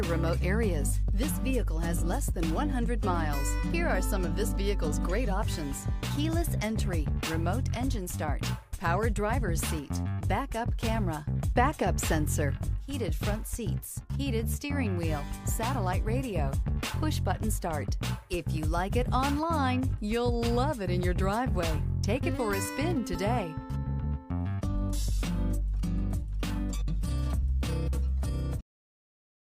remote areas. This vehicle has less than 100 miles. Here are some of this vehicle's great options. Keyless entry, remote engine start, power driver's seat, backup camera, backup sensor, heated front seats, heated steering wheel, satellite radio, push button start. If you like it online, you'll love it in your driveway. Take it for a spin today.